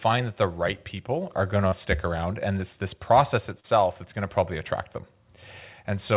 find that the right people are going to stick around, and it's this process itself that's going to probably attract them. And